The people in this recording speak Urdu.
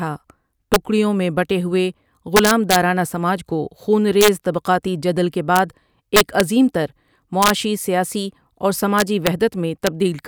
تھا ٹکریوں میں بٹے ہوئے غلام دارانہ سماج کو خون ریز طبقاتی جدل کے بعد ایک عظیم تر معاشی سیاسی اور سماجی وحدت میں تبدیل